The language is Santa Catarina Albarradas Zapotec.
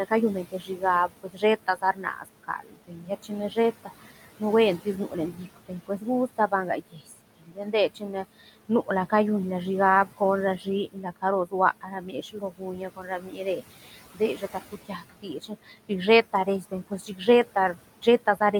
callun beñ te shigaäb pues sheta sa rnas pakal beñ lla chine sheta buen tis nu len llic beñ pues gust sa ba ngaíes beñ lla nde china nula callun la shigaäb con ra shiiñ la caro suara biñiga shilo guña con ra biñi re nde sheta rcukiag diich chi- chic sheta reis beñ pues chic sheta- sheta sa reís